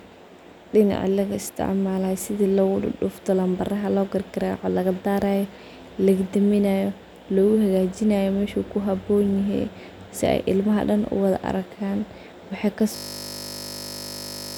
dinaci laga istacmalay, sidi lowdadufto lambaraha logargaraco lagadaraya, lagadaminayo, lowhagajinayo meshu kuhabonyahay si ay ilmaha dan uwala arkan waxay kasocoto